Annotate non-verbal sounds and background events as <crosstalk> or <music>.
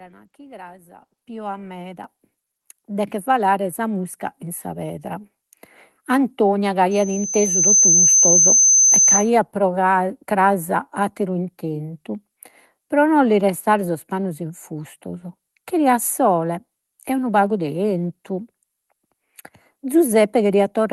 chi cras pioat meda <noise> de che falare sa musca in sa pedra. Antonia c'aiat intesu totu custos, e c'aiat pro <hesitation> cras atteru intentu, pro no li restare sos pannos infustos, cheriat sole e unu pagu de 'entu, Zuseppe cheriat torrare